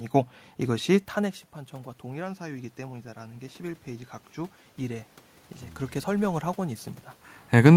이것이 탄핵 심판청과 동일한 사유이기 때문이다라는 게 11페이지 각주 1에 이제 음. 그렇게 설명을 하고는 있습니다. 예, 네, 근데